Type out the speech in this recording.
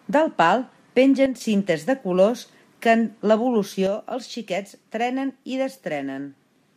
Del pal pengen cintes de colors que en l'evolució els xiquets trenen i destrenen.